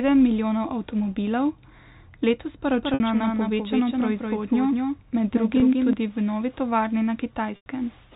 sedem milijonov avtomobilov, letos pa računa na povečano proizvodnjo, med drugim tudi v novi tovarni na Kitajskem.